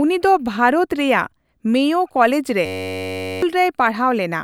ᱩᱱᱤ ᱫᱚ ᱵᱷᱟᱨᱚᱛ ᱨᱮᱭᱟᱜ ᱢᱮᱭᱳ ᱠᱚᱞᱮᱡᱽ ᱨᱮ ᱨᱮᱭ ᱯᱟᱲᱦᱟᱣ ᱞᱮᱱᱟ